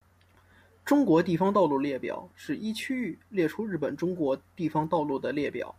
中国地方道路列表是依区域列出日本中国地方道路的列表